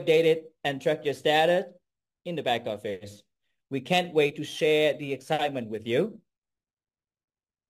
updated and track your status in the back office. We can't wait to share the excitement with you.